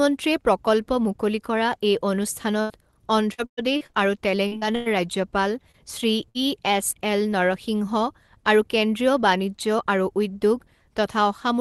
প্ৰধানমন্ত্ৰীয়ে প্ৰকল্প মুকলি কৰা এই অনুষ্ঠানত অন্ধ্ৰপ্ৰদেশআৰু তেলেংগানাৰ ৰাজ্যপাল Shri E S L Narasimha আৰু কেন্দ্ৰীয় বাণিজ্য আৰু উদ্যোগ তথা অসামৰিক